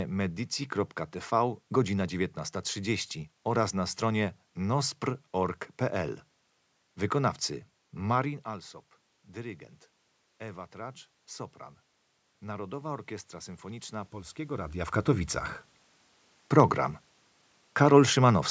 medici.tv, godzina 19.30 oraz na stronie nospr.org.pl. Wykonawcy Marin Alsop, dyrygent, Ewa Tracz, sopran. Narodowa Orkiestra Symfoniczna Polskiego Radia w Katowicach. Program Karol Szymanowski